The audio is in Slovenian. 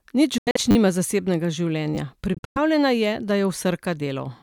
Nič več nima zasebnega življenja, pripravljena je, da jo vsrka delo.